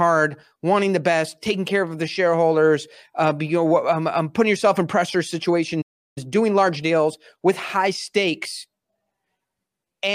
hard, wanting the best, taking care of the shareholders, uh, you know, um, um, putting yourself in pressure situations, doing large deals with high stakes,